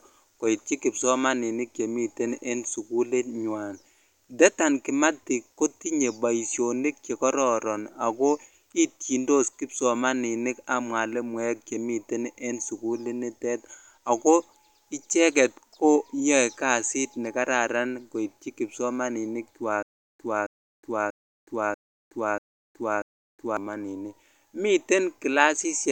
koityi kipsomaninik chemiten en sukulinywan, Dedan Kimathi kotinye boishonik chekororon ak ko ityindos kipsomaninikab mwalimuek chemiten en sukulit nitet ak ko icheket koyoe kasit nekararan koityi kipsomaninikwak kipsomaninik, miten kilasishek